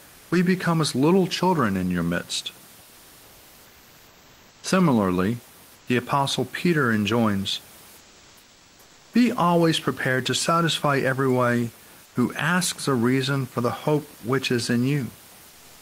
we become as little children in your midst. Similarly, the Apostle Peter enjoins Be always prepared to satisfy every way who asks a reason for the hope which is in you.